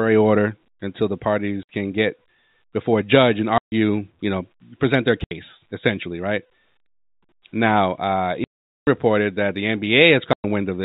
order until the parties can get before a judge and argue, you know, present their case, essentially, right? Now, uh, reported that the NBA has caught wind of